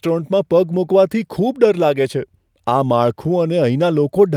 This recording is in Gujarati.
રેસ્ટોરન્ટમાં પગ મૂકવાથી ખૂબ ડર લાગે છે. આ માળખું અને અહીંના લોકો